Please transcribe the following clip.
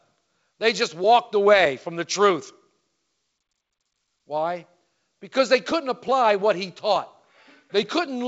They just walked away from the truth. Why? because they couldn't apply what he taught. They couldn't